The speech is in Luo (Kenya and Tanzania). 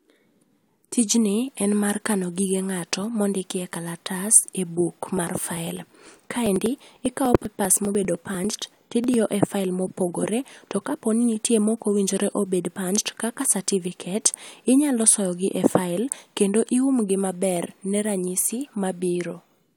Tijni en mar kano gige ngato mondiki e kalatas e buk mar file. Kaendi ikao papers mobedo punched tidiyo e file mopogore to kaponi nitie maok owinjore obed punched kaka certificate inyalo sogi e file kendo iumgi maber ne ranyisi mabiro.